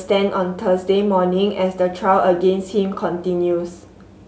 stand on Thursday morning as the trial against him continues